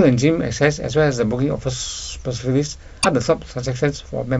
and gym access as well as the booking of sports are the sub for